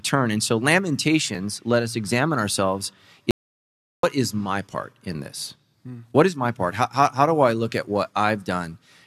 return. And so, Lamentations, let us examine ourselves, what is my part in this? Hmm. What is my part? How, how, how do I look at what I've done?